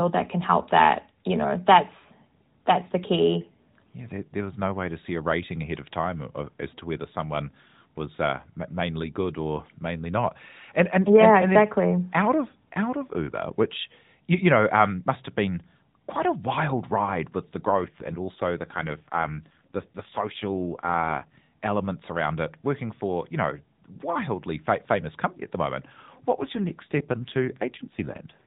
build that can help that, you know, that's that's the key. Yeah, there, there was no way to see a rating ahead of time as to whether someone was uh, mainly good or mainly not. And and yeah, and, and exactly. Out of out of Uber, which you, you know um, must have been quite a wild ride with the growth and also the kind of um, the the social uh, elements around it. Working for you know wildly fa- famous company at the moment. What was your next step into agency land?